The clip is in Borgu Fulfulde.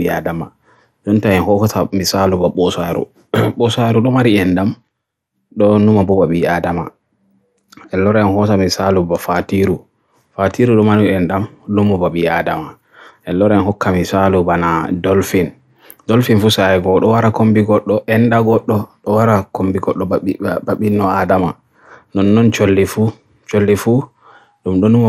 Rewɓe ɗiɗi kala ɓe waawi waɗde ndimon, no ɓe jogii jam, hoɗugo, ñaamugo, tee sabugo. Nyaamudoji no ɗiɗi like seŋo, chimpanzee, dolphin, elefanti, e kurci ɓe waawi heɓde e yimɓe. Seŋo ɓe ndiyam hoɗi jommakon e ndiyam e sabu so ɓe waawaa jogude. Elefanti ɓe ndiyam ngoodi ka ɓe mbulɗi rewɓe ɓe, e ɓe ndiyam jeyaani goɗɗo. Chimpanzee ɓe ndiyam huɓɓu, fittaare, e ndimon. Dolphin ɓe ndiyam naamni, ɓe ɗon haɗi e rewɓe. Kurci ɗiɗi ko parrot e koro ɓe ndiyam no ɓe yeeyii, tee no ɓe sabaani so rewɓe ɓe ndiyam mbulɗi. Ko ɗuum ndiyam rewɓe